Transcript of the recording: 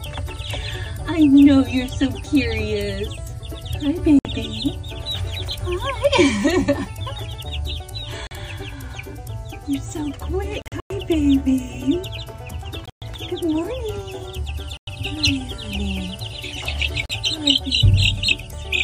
I know you're so curious. Hi, baby. Hi. you're so quick. Hi, baby. Good morning. Hi, honey. Hi, baby.